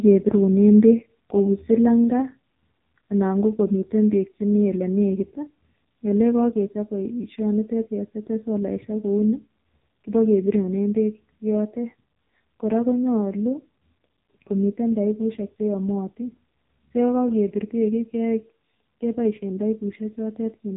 elekebirunen beek kou silanga ana kokomiten beek chemi olenekit ele kokechop boisionitet keseten solaiseik kouni kipokebirunen beek yotet, kora konyolu komiten poipusiek cheyomotin siyekokebir beek keboisien poipusiechotet